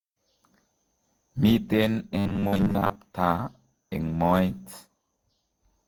Miten eng' ng'weny ab taa eng' mooet